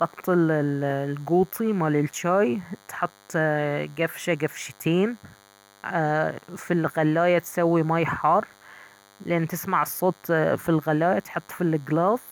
تبطل القوطي مال الشاي تحط قفشة قفشتين ايه في الغلاية تسوي مي حار لين تسمع الصوت في الغلاية تحط في القلاس